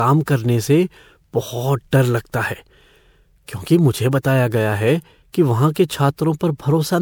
काम करने से बहुत डर लगता है क्योंकि मुझे बताया गया है कि वहाँ के छात्रों पर भरोसा